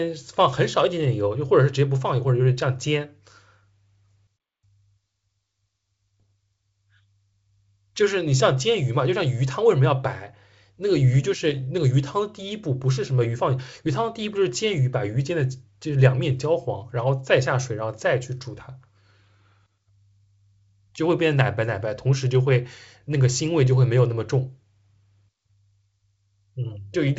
放很少一点点油，就或者是直接不放油，或者就是这样煎，就是你像煎鱼嘛，就像鱼汤为什么要白？那个鱼就是那个鱼汤的第一步，不是什么鱼放鱼汤的第一步就是煎鱼，把鱼煎的就是两面焦黄，然后再下水，然后再去煮它，就会变奶白奶白，同时就会那个腥味就会没有那么重。嗯，就一定